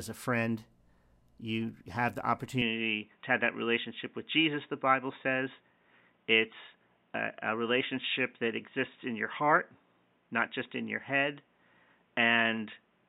as a friend. You have the opportunity to have that relationship with Jesus. The Bible says, it's a, a relationship that exists in your heart, not just in your head, and